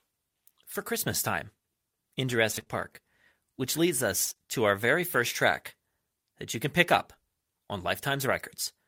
for Christmas time in Jurassic Park. Which leads us to our very first track that you can pick up on Life Timez Records